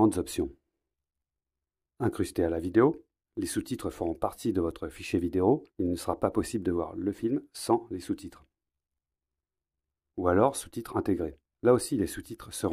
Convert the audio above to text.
options. incrusté à la vidéo, les sous-titres feront partie de votre fichier vidéo. Il ne sera pas possible de voir le film sans les sous-titres. Ou alors sous-titres intégrés. Là aussi, les sous-titres seront